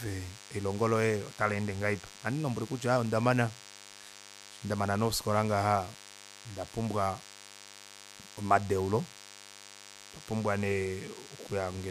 paife elihongo loye otali ende ngahelipi andimbulombwele kutya aaye ondamana eshi nee ndamana ofikola ngaha ondapumbwa omadeulo otwapumbwa okuya ngeno